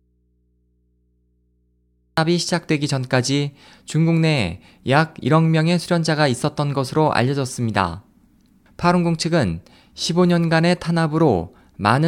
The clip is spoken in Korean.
기공으로 탄압이 시작되기 전까지 중국 내에 약 1억 명의 수련자가 있었던 것으로 알려졌습니다. 파룬궁 측은 15년간의 탄압으로 많은